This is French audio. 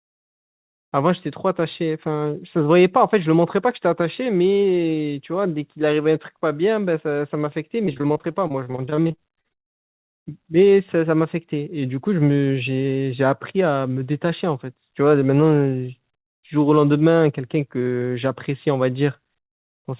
Avant, j'étais trop attaché. Enfin, ça se voyait pas. En fait, je le montrais pas que j'étais attaché, mais tu vois, dès qu'il arrivait un truc pas bien, ben, ça, ça m'affectait, mais je le montrais pas. Moi, je montre jamais. Mais ça, ça m'affectait. Et du coup, je me, j'ai, j'ai appris à me détacher, en fait. Tu vois, maintenant, euh, du jour au lendemain, quelqu'un que j'apprécie, on va dire, on